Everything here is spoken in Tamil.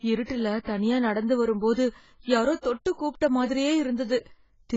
இருட்டுல தனியா நடந்து வரும்போது யாரோ தொட்டு கூப்பிட்ட மாதிரியே இருந்தது,